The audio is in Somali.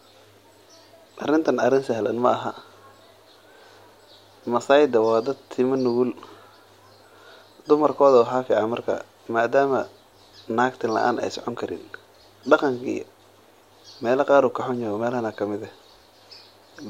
Arintan arin sahlan maahan masaayda waa dad tima nugul dadkooda waxaa fican madama naag tima laan aay socon karin in timaha laga jarin oo